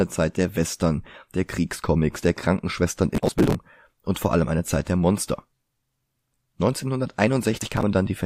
eine Zeit der Western, der Kriegscomics, der Krankenschwestern in Ausbildung und vor allem eine Zeit der Monster. 1961 kamen dann die